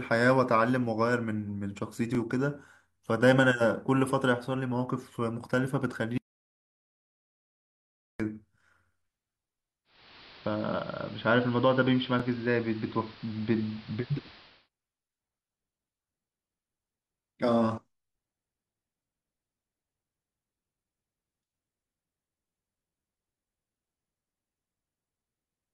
الحياه واتعلم واغير من من شخصيتي وكده فدايما أنا كل فتره يحصل لي مواقف مختلفه بتخليني كده آه، مش عارف الموضوع ده بيمشي معاك ازاي بت... بتوف... بت... اه